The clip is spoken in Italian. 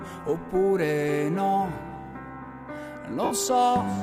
oppure no, non